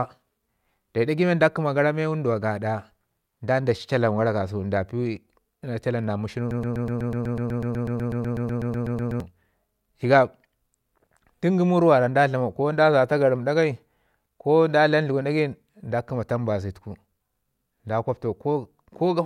da ri dagai men nda kəma gara ii wunduwa gaɗa dan da si jalamm gara kasau nda pii wu jalamm na mushunu Jigab duk ngumuri wara da dlamau ko da zata garəm ɗagai kasau da dlam dləgun ɗagai nda kəma tambazai tuku ko